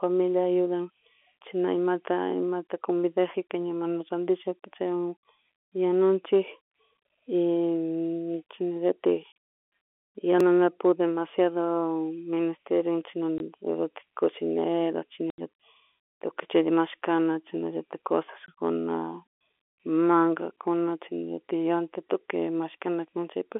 familia ayudan chashna imatak chashna combidakpika ña mana rrandisha chaywan yanunchik y humm chasnallatak yanunapuk demasiado ministeren chasnalatik cocinera chashnalatak tukuy chayta mashkana chasnallatak cosakuna mangakuna chasnallatak yanta tukuy mashkana kan chaypuk,